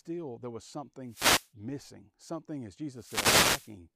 still there was something missing, something, as Jesus said, lacking